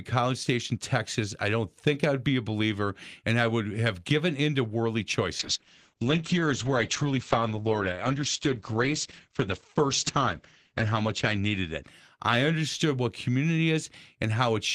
College Station, Texas. I don't think I would be a believer, and I would have given in to worldly choices. Link Year is where I truly found the Lord. I understood grace for the first time and how much I needed it. I understood what community is and how it